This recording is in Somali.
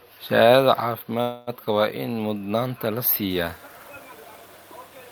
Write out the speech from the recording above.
Shahaadada caafimaadka waa in mudnaanta la siiyaa.